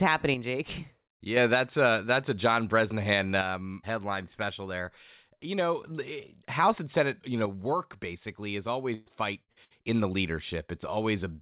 happening, Jake? Yeah, that's a that's a John Bresnahan um, headline special there you know, House and Senate, you know, work basically is always a fight in the leadership. It's always a